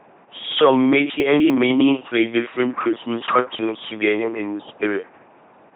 So Mickey and Minnie play different Christmas cartoons to get him in the spirit.